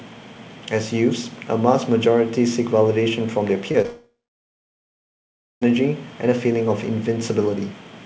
as youths a vast majority seek validation from their peers energy and a feeling of invincibility